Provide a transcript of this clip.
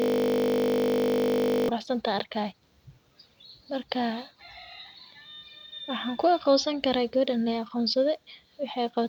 quraxsantahay arkay. Markaa waxaan ku aqoonsan karaa gawadan lee aqoonsaday waxay